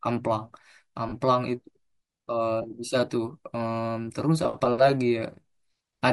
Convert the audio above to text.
amplang. Amplang itu eh, bisa tuh. Em, terus apa lagi ya?